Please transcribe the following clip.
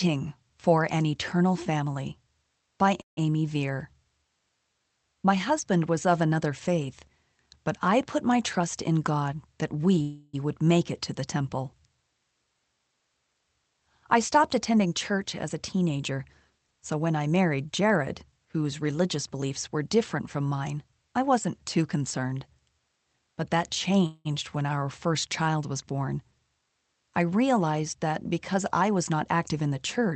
for an Eternal Family by Amy Vere. My husband was of another faith, but I put my trust in God that we would make it to the temple. I stopped attending church as a teenager, so when I married Jared, whose religious beliefs were different from mine, I wasn't too concerned. But that changed when our first child was born. I realized that because I was not active in the church,